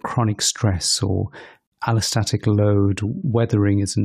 chronic stress or allostatic load, weathering is